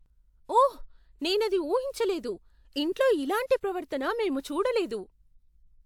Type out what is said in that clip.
ఓహ్, నేనది ఊహించలేదు. ఇంట్లో ఇలాంటి ప్రవర్తన మేము చూడలేదు.